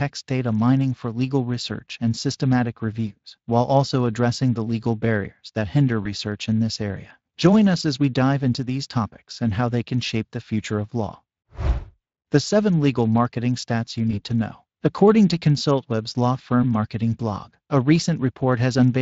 text data mining for legal research and systematic reviews, while also addressing the legal barriers that hinder research in this area. Join us as we dive into these topics and how they can shape the future of law. The seven legal marketing stats you need to know. According to ConsultWeb's law firm marketing blog, a recent report has unveiled